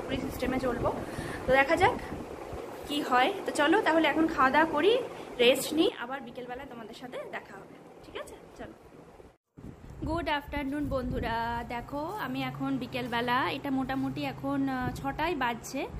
পুরোপুরি সিস্টেমে চলবো তো দেখা যাক কি হয় তো চলো তাহলে এখন খাওয়া দাওয়া করি রেস্ট নিই আবার বিকেলবেলায় তোমাদের সাথে দেখা হবে ঠিক আছে চলো গুড আফটারনুন বন্ধুরা দেখো আমি এখন বিকেলবেলা এটা মোটামুটি এখন ছটায় বাজছে